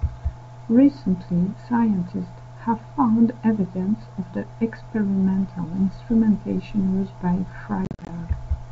Recently, scientists have found evidence of the experimental instrumentation used by Freiberg.